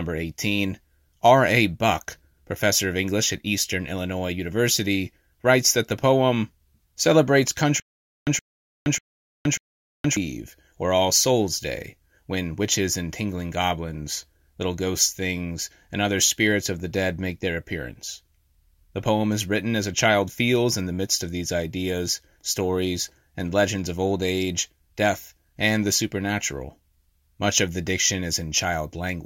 number 18, R. A. Buck, professor of English at Eastern Illinois University, writes that the poem celebrates country Eve or All Souls Day, when witches and tingling goblins little ghost things, and other spirits of the dead make their appearance. The poem is written as a child feels in the midst of these ideas, stories, and legends of old age, death, and the supernatural. Much of the diction is in child language.